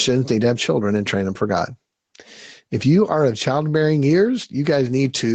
Christians need to have children and train them for God. If you are of childbearing years, you guys need